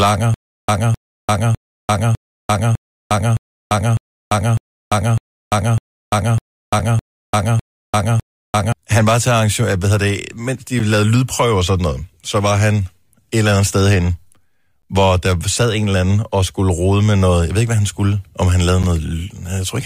Langer han var til arrangement, øh, hvad hedder det, mens de lavede lydprøver og sådan noget, så var han et eller andet sted henne, hvor der sad en eller anden og skulle rode med noget, jeg ved ikke, hvad han skulle, om han lavede noget, jeg tror ikke,